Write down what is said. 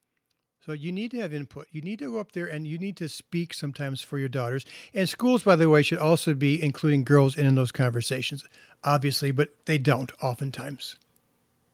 So you need to have input. You need to go up there and you need to speak sometimes for your daughters. And schools, by the way, should also be including girls in, in those conversations obviously, but they don't oftentimes.